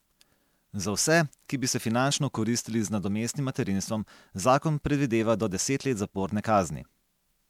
Za vse, ki bi se finančno okoristili z nadomestnim materinstvom, zakon predvideva do deset let zaporne kazni.